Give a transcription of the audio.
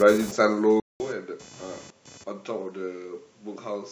rising sun logo at the uh on top of the Book House